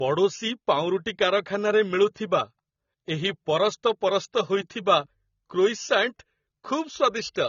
ପଡ଼ୋଶୀ ପାଉଁରୁଟି କାରଖାନାରେ ମିଳୁଥିବା ଏହି ପରସ୍ତପରସ୍ତ ହୋଇଥିବା କ୍ରୋଇସାଣ୍ଟ ଖୁବ୍ ସ୍ୱାଦିଷ୍ଟ।